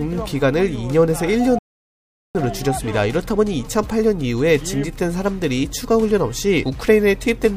복무 기간을 2년에서 1년으로 줄였습니다. 이렇다 보니 2008년 이후에 징집된 사람들이 추가 훈련 없이 우크라이나에 투입된다는